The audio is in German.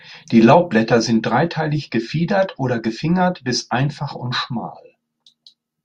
Die Laubblätter sind dreiteilig gefiedert oder gefingert bis einfach und schmal.